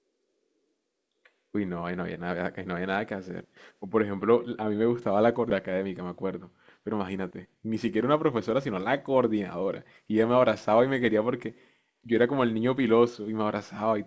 Uy, no, ahí no había nada, ahí no había nada que hacer. O por ejemplo, a mí me gustaba la coordinadora académica, me acuerdo. Pero imagínate, ni siquiera una profesora, sino la coordinadora. Y ella me abrazaba y me quería porque yo era como el niño piloso y me abrazaba y